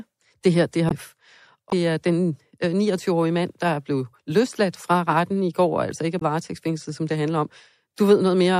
det her, det har det er den 29-årige øh, mand, der blev løsladt fra retten i går, og altså ikke er varetægtsfængslet, som det handler om, du ved noget mere